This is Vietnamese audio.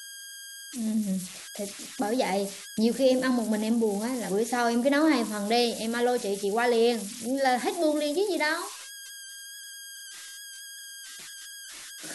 ừ. Thì bởi vậy nhiều khi em ăn một mình em buồn á Là bữa sau em cứ nấu hai phần đi Em alo chị chị qua liền Là hết buồn liền chứ gì đâu